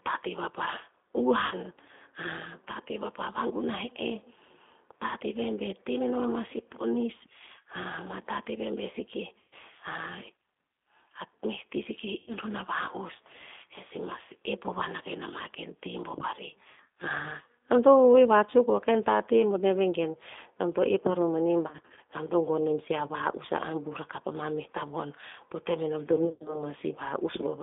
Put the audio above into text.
tateh vapa huan, tateh vapa va gunah e eh. Tateh veh be temenom a sih ponis. ama tateh veh be seke a meh ti seke ro na va'us, eh sih mas ep vowoan akah ina ma ken ti bo vari. nom to va hoa vahat in suk o ken tateh boneh, vengen nom to ep mani ba nom to gon nem sih a va'us pa a ambuh rakah pa meh tavon. Po tem enom to nung ro non ama sih va' us bo